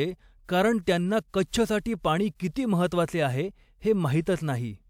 कारण त्यांना कच्छसाठी पाणी किती महत्त्वाचे आहे हे माहितच नाही.